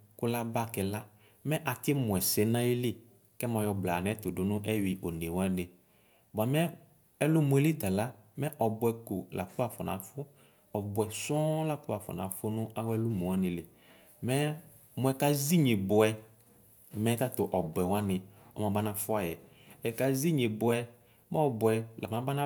kʋ laba kɛla matsi mʋ ɛsɛ nayil kamaw bla yanstʋ dʋnʋ sur one wani bvamɛ ɛlʋnɔeli tala mɛ ɔbʋɛ ko lakʋ wafɔ nafʋ ɔbʋɛ sɔŋ lakʋ wakɔ nafʋ nawʋ ɛlʋmɔ wani li mɛ mʋ ɛka zinye bʋɛ mɛ fatu ɔbʋɛ wani ɔma bana fʋayɛ ɛka zinye bʋɛ mɔbʋɛ lama bana